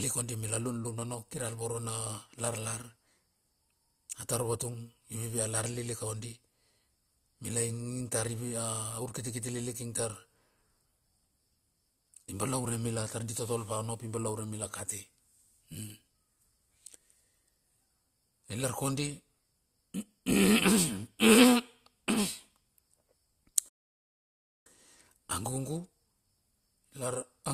Liklik kondi mila lunlun ona kir al vorona, lar larlar. A tarvatang ivivia lar lilik a odi mila inging tar ivia urkitikiti lilik ing tar i balaure mila tar di totol paono ap i balaure mila kati. I lar kondi, a gugu, lar a